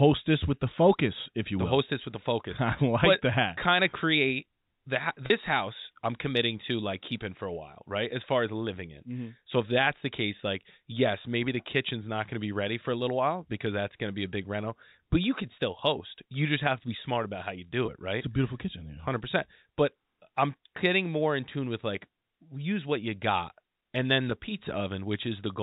hostess with the focus, if you will. The hostess with the focus. I like but that. Kind of create the this house. I'm committing to like keeping for a while, right? As far as living in. Mm-hmm. So if that's the case, like yes, maybe the kitchen's not going to be ready for a little while because that's going to be a big rental. But you could still host. You just have to be smart about how you do it, right? It's a beautiful kitchen, yeah. Hundred percent. But I'm getting more in tune with like use what you got and then the pizza oven, which is the